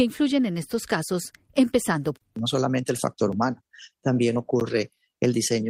influyen en estos casos, empezando por No solamente el factor humano, también ocurre el diseño